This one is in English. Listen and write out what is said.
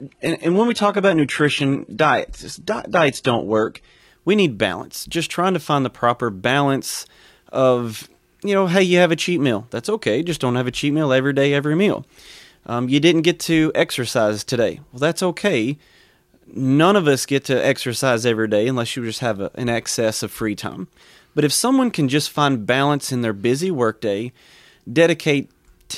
and, and when we talk about nutrition, diets, di- diets don't work. We need balance. Just trying to find the proper balance of, you know, hey, you have a cheat meal. That's okay. Just don't have a cheat meal every day, every meal. Um, you didn't get to exercise today. Well, that's okay. None of us get to exercise every day unless you just have a, an excess of free time. But if someone can just find balance in their busy workday, dedicate